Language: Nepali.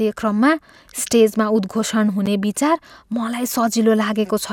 कार्यक्रममा स्टेजमा उद्घोषण हुने विचार मलाई सजिलो लागेको